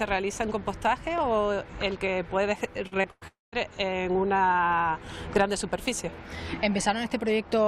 realiza en compostaje o el que puedes recoger en una grande superficie. Empezaron este proyecto